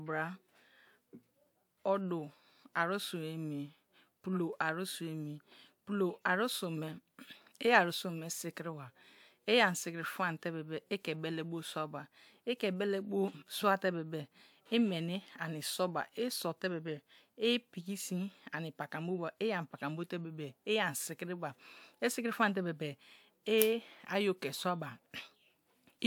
boa oche aru su̱n emi pulo aru sun emi pulo arusu̱n me i arusur me sikiniwa i ani sleiri fonte bebe the bele bu sua bu, ike bek bo suate bebe i meni ani soba i sote bebe upiti shi ani patan boba i ani patkan bote bebe i am sikiniba isikin feite bebe i ayo ke suabai